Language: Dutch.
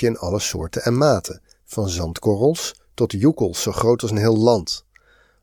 je in alle soorten en maten, van zandkorrels tot joekels zo groot als een heel land.